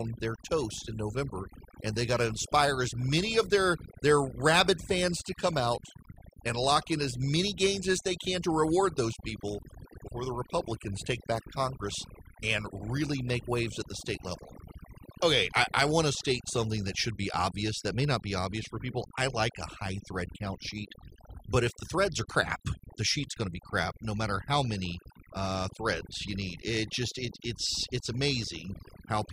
they're toast in November and they got to inspire as many of their their rabid fans to come out and lock in as many gains as they can to reward those people before the Republicans take back Congress and really make waves at the state level. Okay, I, I want to state something that should be obvious that may not be obvious for people. I like a high thread count sheet, but if the threads are crap, the sheet's going to be crap no matter how many uh, threads you need. It just it, it's it's amazing how